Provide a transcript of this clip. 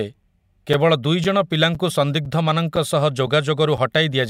କେବଳ ଦୁଇ ଜଣ ପିଲାଙ୍କୁ ସନ୍ଦିଗ୍ଧମାନଙ୍କ ସହ ଯୋଗାଯୋଗରୁ ହଟାଇ